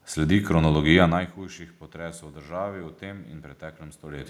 Sledi kronologija najhujših potresov v državi v tem in preteklem stoletju.